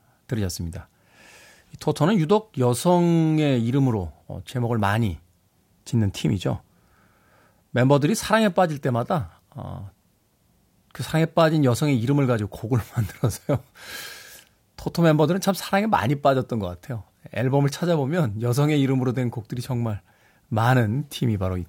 들으셨습니다. 토토는 유독 여성의 이름으로 어, 제목을 많이 짓는 팀이죠. 멤버들이 사랑에 빠질 때마다 어, 그 사랑에 빠진 여성의 이름을 가지고 곡을 만들어서요. 토토 멤버들은 참 사랑에 많이 빠졌던 것 같아요. 앨범을 찾아보면 여성의 이름으로 된 곡들이 정말 많은 팀이 바로 이